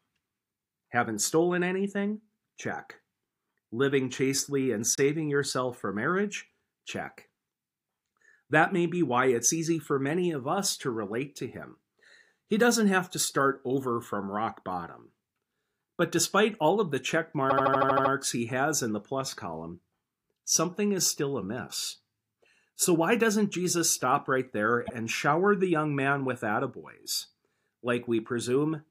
Haven't stolen anything? Check. Living chastely and saving yourself for marriage? Check. That may be why it's easy for many of us to relate to him. He doesn't have to start over from rock bottom. But despite all of the check marks he has in the plus column, something is still amiss. So why doesn't Jesus stop right there and shower the young man with attaboys, like we presume